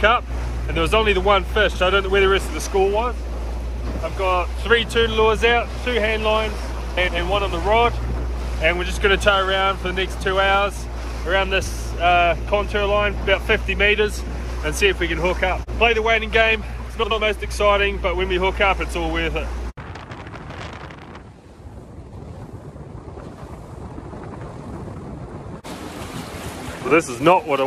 up, and there was only the one fish, so I don't know where the rest of the school was. I've got three tuna lures out, two hand lines, and one on the rod, and we're just gonna tow around for the next two hours around this uh, contour line, about 50 meters, and see if we can hook up. Play the waiting game, it's not the most exciting, but when we hook up, it's all worth it. So this is not what I